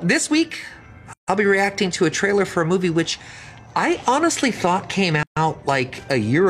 this week, I'll be reacting to a trailer for a movie which I honestly thought came out like a year